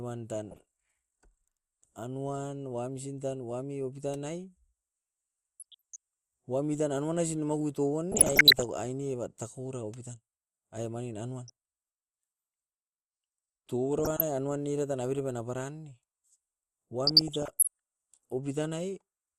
evan tan anuan wamsin tan wami opitan nai. Wami tan anuan naisin maguito oun ne aine tau aine evat takurau opitan, ai manin anuan. Turuanai anuan iratan averepan aparan ne, wamit a opitan nai